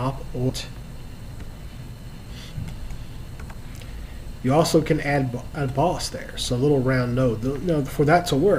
or root. You also can add a boss there, so a little round node. The, you know, for that to work,